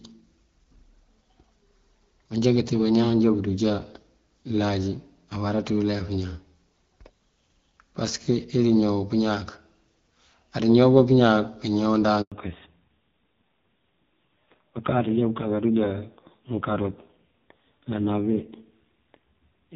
Mantee bañaan já bunjá láaj awará ţí ulef ñan pasëk iñawu pëñáak, aduñawu bá pëñáak uñawandan kënkës. Bankáaţ adukakar runjá mënkarot ná nave